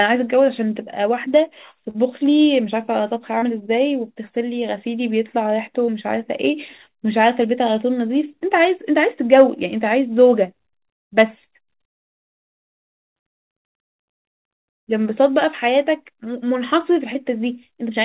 انا عايز اتجوز عشان تبقى واحدة تطبخ لي مش عارفة طبخ عامل ازاي وبتغسل لي غسيلي بيطلع ريحته مش عارفة ايه مش عارفة البيت على طول نظيف انت عايز انت عايز تتجوز يعني انت عايز زوجة بس الانبساط بقى في حياتك م- منحصر في الحتة دي انت مش